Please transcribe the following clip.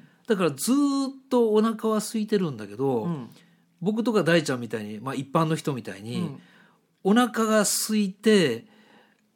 だからずっとお腹は空いてるんだけど、うん、僕とか大ちゃんみたいに、まあ、一般の人みたいに、うん、お腹が空いて